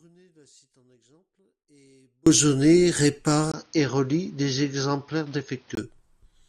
Brunet Bauzonnet répare et relie les exemplaires défectueux.